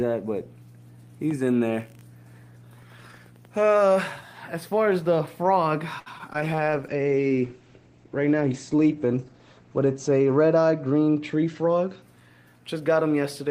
at but he's in there uh, as far as the frog I have a right now he's sleeping but it's a red eyed green tree frog just got him yesterday